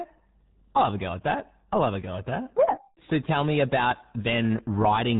I'll have a go at that. I'll have a go at that. Yeah. So tell me about then writing